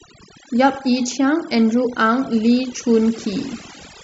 Yap Ee Chian Andrew Ang and Lee Choon Kee